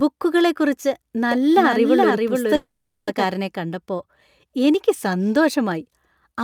ബുക്കുകളെ കുറിച്ച് നല്ല അറിവുള്ള ഒരു പുസ്തക കച്ചവടക്കാരനെ കണ്ടപ്പോ എനിക്ക് സന്തോഷമായി .